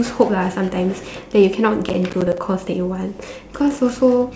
hope lah sometimes that you cannot get into the course that you want cause also